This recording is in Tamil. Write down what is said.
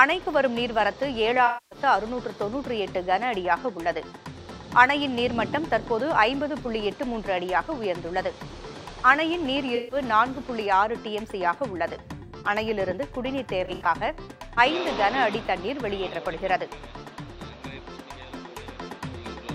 அணைக்கு வரும் நீர்வரத்து ஏழாயிரத்து அறுநூற்று தொன்னூற்றி எட்டு கன அடியாக உள்ளது அணையின் நீர்மட்டம் தற்போது ஐம்பது புள்ளி எட்டு மூன்று அடியாக உயர்ந்துள்ளது அணையின் நீர் நான்கு புள்ளி ஆறு டிஎம்சியாக உள்ளது அணையிலிருந்து குடிநீர் தேவைக்காக ஐந்து கன அடி தண்ணீர் வெளியேற்றப்படுகிறது